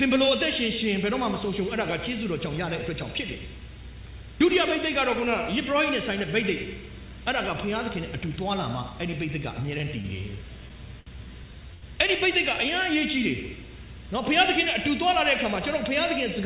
င်ဘလို့အသက်ရှင်ရှင်ဘယ်တော့မှမဆုံးရှုံးဘူးအဲ့ဒါကဂျေစုတော်ကြောင့်ရတဲ့အတွက်ကြောင့်ဖြစ်တယ်ဒုတိယဘိတ်သိက်ကတော့ခုနကယေဘရဟိနဲ့ဆိုင်တဲ့ဘိတ်သိက်အဲ့ဒါကဘုရားသခင်နဲ့အတူသွားလာမှအဲ့ဒီဘိတ်သိက်ကအမြဲတမ်းတည်တယ်အဲ့ဒီဘိတ်သိက်ကအရင်အရေးကြီးတယ်နော်ဘုရားသခင်နဲ့အတူသွားလာတဲ့အခါမှာကျွန်တော်ဘုရားသခင်စ